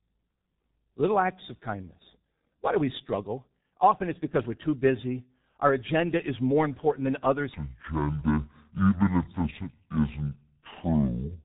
Little acts of kindness. Why do we struggle? Often it's because we're too busy our agenda is more important than others' agenda, even if it isn't true.